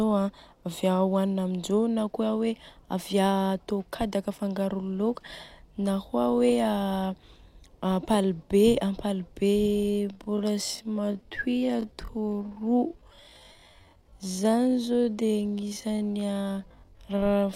an, via ohanina amzô na kôa hoe via atô kadaka afangaro lôka, na kôa hoe a ampalibe, ampalibe mbôla tsy matoy atô ro, zany zô dia agnisany a